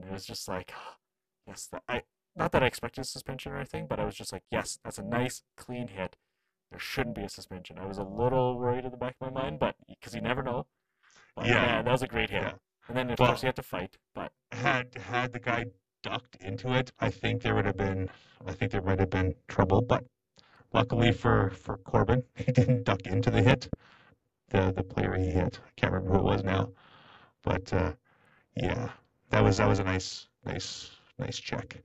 It was just like, oh, yes, that I not that I expected suspension or anything, but I was just like, yes, that's a nice clean hit there shouldn't be a suspension. I was a little worried in the back of my mind, but because you never know. But yeah, man, that was a great hit. Yeah. And then of well, course he had to fight, but had had the guy ducked into it, I think there would have been I think there might have been trouble, but luckily for for Corbin, he didn't duck into the hit. The the player he hit, I can't remember who it was now. But uh yeah, that was that was a nice nice nice check.